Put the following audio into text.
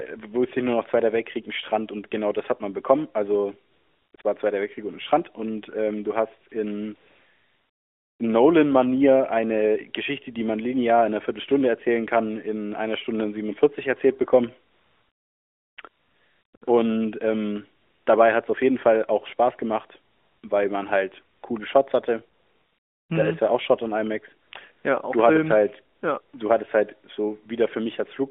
wusste ich nur noch Zweiter Weltkrieg, ein Strand und genau das hat man bekommen. Also es war Zweiter Weltkrieg und ein Strand und ähm, du hast in Nolan-Manier eine Geschichte, die man linear in einer Viertelstunde erzählen kann, in einer Stunde in 47 erzählt bekommen. Und ähm, dabei hat es auf jeden Fall auch Spaß gemacht, weil man halt coole Shots hatte da mhm. ist ja auch Shot on IMAX. Ja, auch du Film. halt, ja. du hattest halt so wieder für mich als